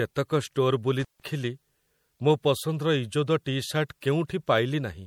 ଯେତେକ ଷ୍ଟୋର ବୁଲି ଦେଖିଲି ମୋ' ପସନ୍ଦର ଇଜୋଦ ଟି ସାର୍ଟ କେଉଁଠି ପାଇଲି ନାହିଁ।